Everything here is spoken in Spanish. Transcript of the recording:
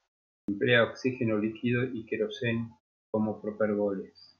Emplea oxígeno líquido y queroseno como propergoles.